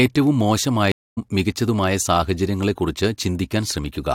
ഏറ്റവും മോശമായതും മികച്ചതുമായ സാഹചര്യങ്ങളെക്കുറിച്ച് ചിന്തിക്കാൻ ശ്രമിക്കുക.